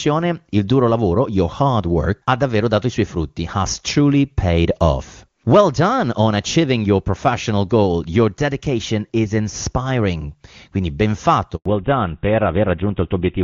promozione. Il duro lavoro, your hard work, ha davvero dato i suoi frutti. Has truly paid off. Well done on achieving your professional goal. Your dedication is inspiring. Quindi ben fatto, well done per aver raggiunto il tuo obiettivo